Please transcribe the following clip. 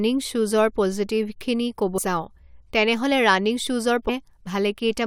running শ্বুজৰ পজিটিভখিনি ক'বলৈ যাওঁ তেনেহ'লে ৰানিং শ্বুজৰ ভালেকেইটামান